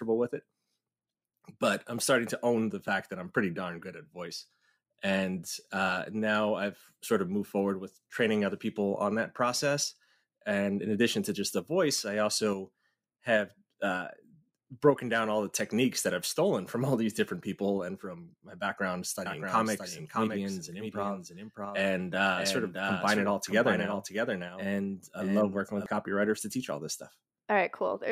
with it, but I'm starting to own the fact that I'm pretty darn good at voice. And uh, now I've sort of moved forward with training other people on that process. And in addition to just the voice, I also have uh, broken down all the techniques that I've stolen from all these different people and from my background studying comics and comedians and improv and uh, sort of combine it all together now. And I love working with copywriters to teach all this stuff. All right, cool.